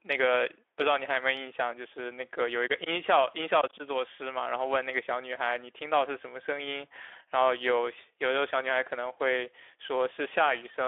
那个不知道你还有没有印象，就是那个有一个音效音效制作师嘛，然后问那个小女孩你听到是什么声音，然后有有时候小女孩可能会说是下雨